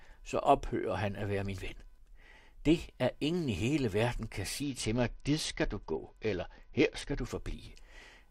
så ophører han at være min ven. Det, er ingen i hele verden kan sige til mig, dit skal du gå, eller her skal du forblive,